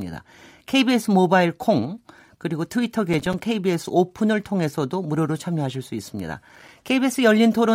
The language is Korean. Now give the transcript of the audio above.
KBS 모바일 콩 그리고 트위터 계정 KBS 오픈을 통해서도 무료로 참여하실 수 있습니다. KBS 열린